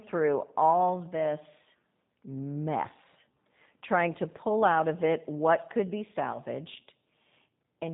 through all this mess, trying to pull out of it what could be salvaged. And